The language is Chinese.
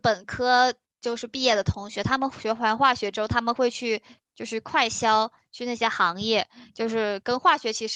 本科就是毕业的同学，他们学完化学之后，他们会去就是快销，去那些行业，就是跟化学其